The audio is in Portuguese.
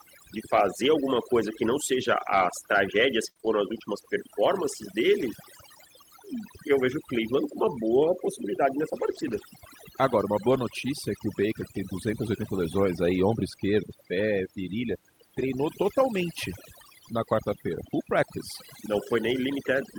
de fazer alguma coisa que não seja as tragédias que foram as últimas performances dele, eu vejo o Cleveland com uma boa possibilidade nessa partida. Agora, uma boa notícia é que o Baker, que tem 280 lesões aí, ombro esquerdo, pé, virilha, treinou totalmente na quarta-feira, full practice. Não foi nem limited,